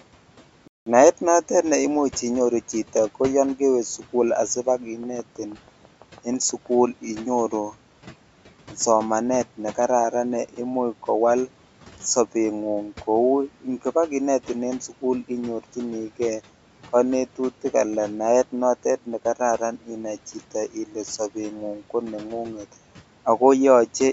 yaet notet neimuch inyoru chito ko yoon kewe sukul asibakinetin en sukul inyoru somanet nekararanneimuch kowal sobeng'ung kouu ng'eba kinetin en sukul inyorchinike konenutik alaa naet notet nekararan inai chito ilee sobeng'ung koneng'unget ak koyoche